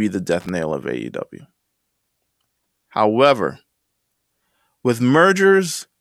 the death nail of AEW. However, with mergers,